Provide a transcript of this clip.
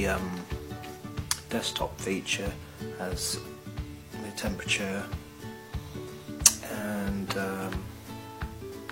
um, desktop feature as the temperature and um,